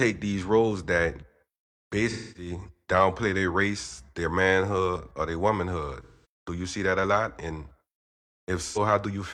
take these roles that basically downplay their race, their manhood, or their womanhood. Do you see that a lot? And if so, how do you